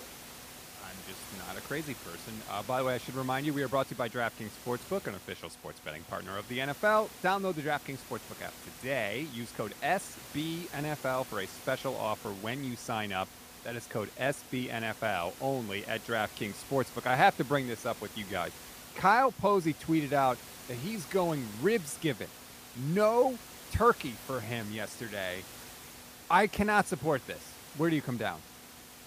Guerrera. I'm just not a crazy person. Uh, by the way, I should remind you we are brought to you by DraftKings Sportsbook, an official sports betting partner of the NFL. Download the DraftKings Sportsbook app today. Use code SBNFL for a special offer when you sign up. That is code SBNFL only at DraftKings Sportsbook. I have to bring this up with you guys. Kyle Posey tweeted out that he's going ribs giving. No turkey for him yesterday. I cannot support this. Where do you come down?